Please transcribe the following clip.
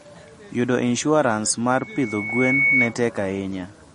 Yudo insuarans mar pidho gwen ne tek ahinya.